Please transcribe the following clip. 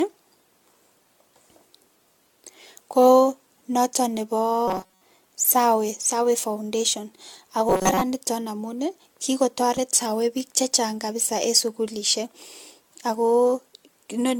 ii ko naton nebo Sawe, Sawe foundation Ako kararan niton amun ii kikotoret sawe bik chechang kabiza enn sukilisiek akoo inoni